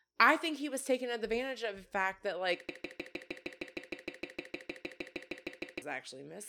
I think he was taking advantage of the fact that like is actually